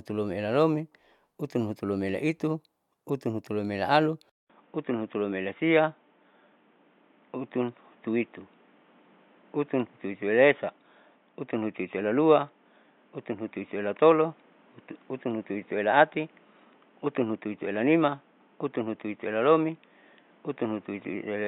utunhutulomiela lomi, utunhutulomiela itu, utunhutulomiela alu, utunhutulomiela sia, utunhutuitu, utunhutuituela esa, utunhutuituela lua, utunhutuituela tolo, utunhutuituela ati, utunhutuituela nima, utunhutuituela lomi, utunhutuituela